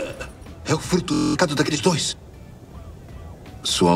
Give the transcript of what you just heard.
É o fruto pecado daqueles dois. Sua